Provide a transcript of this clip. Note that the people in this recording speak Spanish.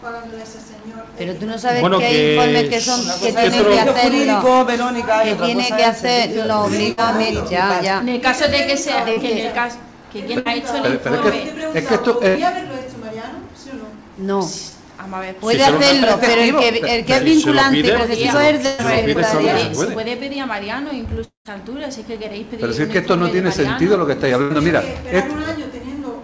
pagando de ese señor. Pero tú no sabes qué que, hay que son que tienen que hacerlo. Verónica, que tiene que hacer, este lo obliga a ya, ya. En el caso de que sea, en caso quién ha hecho el informe. es, que, es que esto, ¿Podría haberlo hecho Mariano? ¿Sí o no? No. a ver, puede hacerlo, pero el que, es vinculante y proceso es de la Secretaría. Se, puede pedir a Mariano incluso esta altura, si es que queréis pedir. Pero si es que esto no tiene sentido lo que estáis hablando, mira. Es... un año teniendo